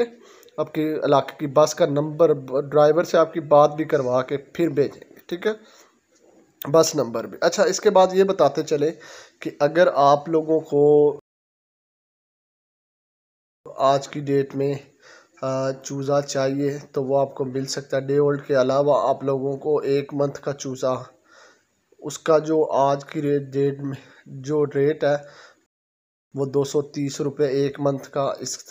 है आपके इलाके की बस का नंबर ड्राइवर से आपकी बात भी करवा के फिर भेजेंगे ठीक है बस नंबर भी अच्छा इसके बाद ये बताते चले कि अगर आप लोगों को आज की डेट में चूज़ा चाहिए तो वो आपको मिल सकता है डे ओल्ड के अलावा आप लोगों को एक मंथ का चूज़ा उसका जो आज की रेट डेट में जो रेट है वो दो सौ तीस रुपये एक मंथ का इस